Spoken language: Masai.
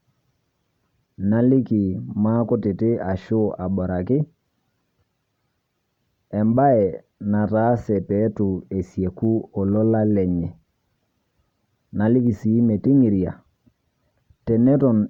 Naaliki maa kuutiti ashoo abaaraki ebaye naataase pee atuu asekuu ololan lenye. Naaliki sii meeting'iria tenetoon